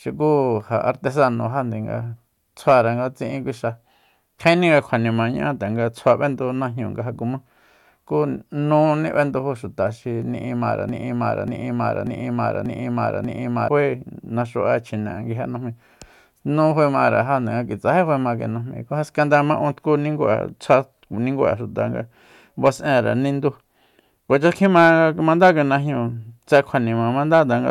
xuku ja artesano jande nga tsjuare nga tsi'in kui xa kjaenni nga kjua nima ña'á tanga tsjua b'endu najñu nga ja kuma ku núnib'endujú xuta xi marande fae naxu'e chjine'e nguije najmíi nu faemare ja nga kitsají faema kui najmi ku jaskanda ma untkunigu'e tsja nigu'e xuta nga bas'enre nindu kuacha kjima nga mandá kui najñúu tse kjuanima mandá tanga